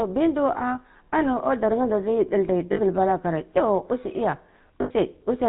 bindo a ani audar ni da yi danta ka dulba naga kari akari yuh useh iya useh